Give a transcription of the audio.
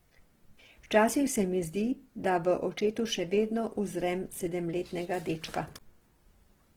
Včasih se mi zdi, da v očetu še vedno uzrem sedemletnega dečka.